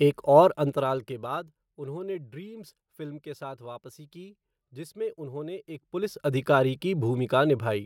एक और अंतराल के बाद, उन्होंने ड्रीम्स फ़िल्म के साथ वापसी की, जिसमें उन्होंने एक पुलिस अधिकारी की भूमिका निभाई।